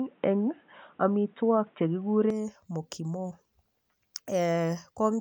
eng' omitwok chekikure mokimo ko